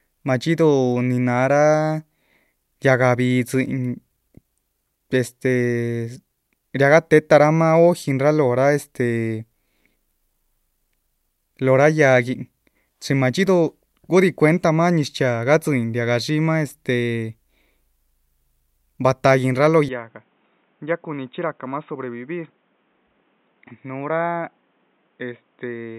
madxíduh nin náhara yáhga bídzin este riagah téhetaramah. hojinraa lóhoraa este lóhora yáhguin chin madxíduhu gudihi cuentamah ñiz chxiaa gadzíhin riagah shíhimah este batahguinrah lóho yáhga ya cun nichxí rahcamah sobrevivir. núhura este